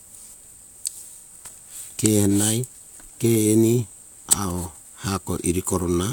ke enai ke eni awo hako irikorona